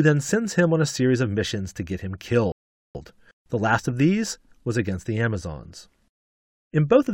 then sends him on a series of missions to get him killed. The last of these was against the Amazons. In both of